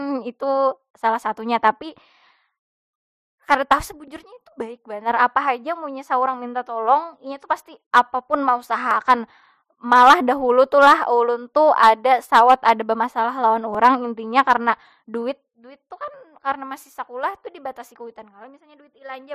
itu salah satunya. Tapi, kada tahu itu sebujurnya baik banar, apa haja amunnya saurang minta tolong inya tu pasti apa pun mausaha akan. Malah dahulu tu lah, ulun tu sawat ada bamasalah lawan urang intinya karena duit, duit tu kan karena masih sakulah dibatasi kuitan kalo, misal duit ilanja